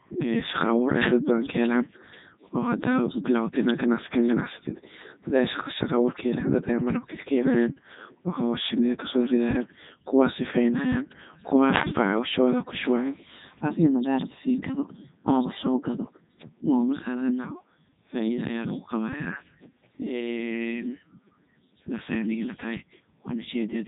shaqoo abuur aad u bathan kaheelan, oo hadaw bilawathoh kanacseet shaqoo Aya malabka ka keenayiin oo sheeni kasorethayeen, kuwa sifeeynayin kuwa bac shootha kushuwayeen adigana handarbtoh sekatho, oo sookatho oo marki Kali faaitho Aya lagu Qabaya ee sas Aya Anika ilatahay sheey aad iyo aad